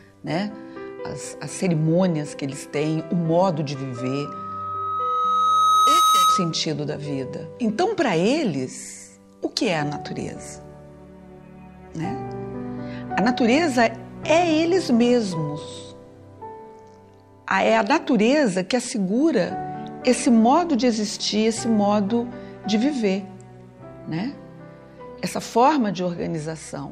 né? As, as, cerimônias que eles têm, o modo de viver. Esse é o sentido da vida. Então, para eles, o que é a natureza? Né? A natureza é eles mesmos. É a natureza que assegura esse modo de existir, esse modo de viver, né? essa forma de organização.